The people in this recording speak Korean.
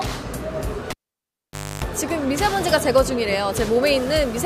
지금 미세먼지가 제거 중이래요. 제 몸에 있는